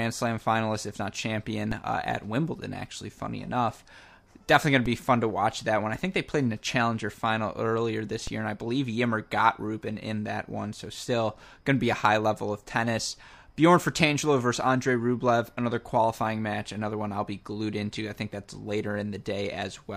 Slam finalists, if not champion, uh, at Wimbledon, actually, funny enough definitely going to be fun to watch that one. I think they played in a challenger final earlier this year, and I believe Ymer got Rubin in that one. So still going to be a high level of tennis. Bjorn Fratangelo versus Andre Rublev, another qualifying match, another one I'll be glued into. I think that's later in the day as